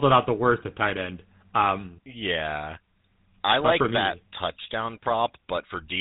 not the worst at tight end. Um, yeah. I like me, that touchdown prop, but for